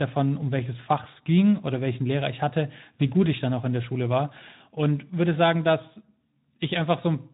davon, um welches Fach es ging oder welchen Lehrer ich hatte, wie gut ich dann auch in der Schule war. Und würde sagen, dass ich einfach so ein